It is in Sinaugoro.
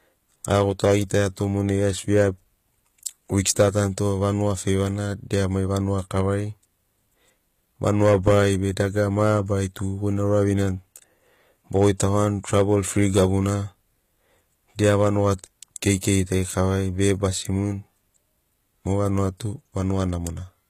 a iagoto a gitaiato monai gia gesi vira wiks ta a tanuto vanuga feivana dia mai vanuga kavari. Vanuga barari be dagara mabarari tug oi na ouraviniani bo goitagoani trabol fri gabuna dia vanuga keikeiri tari kavari bege basimuni mo vanuga tu vanuga namona.